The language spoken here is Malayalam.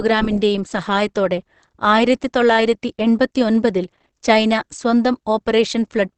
പ്രോഗ്രാമിൻ്റെയും സഹായത്തോടെ ആയിരത്തിതൊള്ളയിരത്തിഎൺപത്തിഒൻപതിൽ ചൈന സ്വന്തം ഓപ്പറേഷൻ ഫ്ലഡ്